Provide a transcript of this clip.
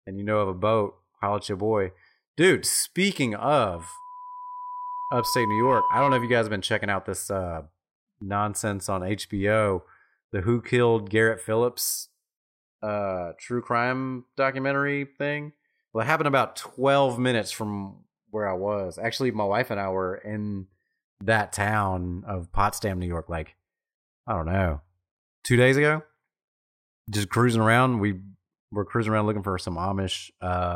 and you know of a boat, holla at your boy. Dude, speaking of upstate New York, I don't know if you guys have been checking out this uh, nonsense on HBO, the Who Killed Garrett Phillips uh, true crime documentary thing. Well, it happened about 12 minutes from where I was. Actually, my wife and I were in that town of Potsdam, New York, like, I don't know, two days ago. Just cruising around. We were cruising around looking for some Amish. Uh,